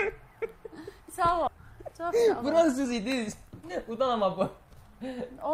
Sağ Çox sağ ol. Vuran siz idiniz. Udan amma bu. O